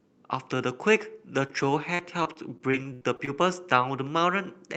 after the quake the trio had helped bring the pupils down the mountain